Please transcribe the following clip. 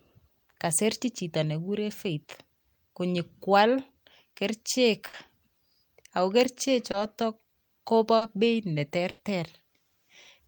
Kasirchin chito negiguren Faith konyokwal kerichek ago kerichek choton kobo beit neterter.